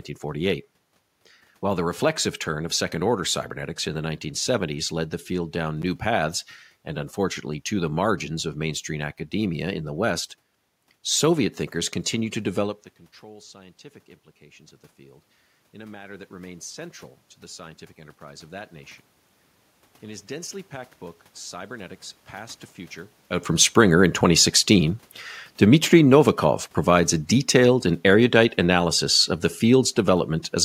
1948. While the reflexive turn of second order cybernetics in the 1970s led the field down new paths and unfortunately to the margins of mainstream academia in the West, Soviet thinkers continued to develop the control scientific implications of the field in a matter that remained central to the scientific enterprise of that nation. In his densely packed book, Cybernetics Past to Future, out from Springer in 2016, Dmitry Novikov provides a detailed and erudite analysis of the field's development as